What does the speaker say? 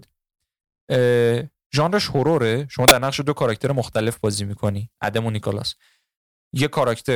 ژانرش هوروره شما در نقش دو کاراکتر مختلف بازی میکنی ادم و نیکولاس یه کاراکتر